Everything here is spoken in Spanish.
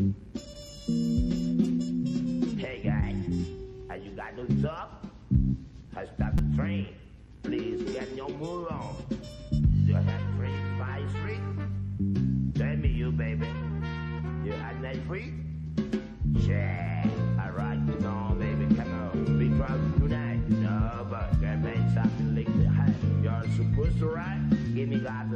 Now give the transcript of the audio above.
guys, have you got no job? I stop the train. Please get your move on. You have free five street? Tell me you baby. You had night free? to Right, give me god